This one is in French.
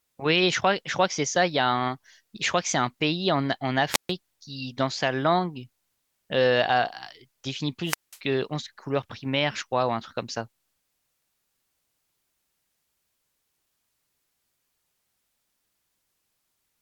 Oui, je crois, je crois que c'est ça. Il y a un, je crois que c'est un pays en, en Afrique qui, dans sa langue, euh, a- définit plus que 11 couleurs primaires, je crois, ou un truc comme ça.